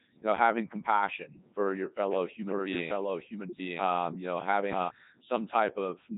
you know, having compassion for your fellow human being, um, you know, having some type of